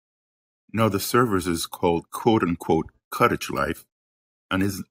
Now the service is called "Cottage Life" and is